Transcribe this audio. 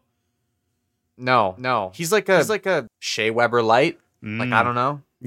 No. He's like a Shea Weber light. Mm. Like I mm. don't know.